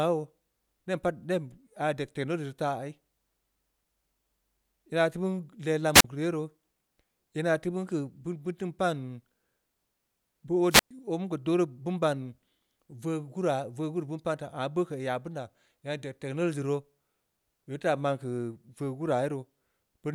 ma yoo, nem pat, nem aah ii ded technology rii taa ai, ina teu beun leh lam keu naa ye roo. ina teu keu bud obeun ko doo ruu beun ban, veu gurraa- veu gurraa, beun pan taa, amma beuno ko ii aah beun taa, technology roo. beu teu taa, man keu veu gurraa ye roo. beuri